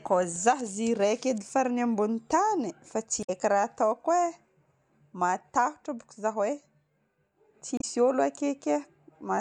Haiko za zio raiky edy farany ambonin'ny tany fa tsy haiko raha ataoko e. Matahotra boko zaho e. Tsisy olo akeky e.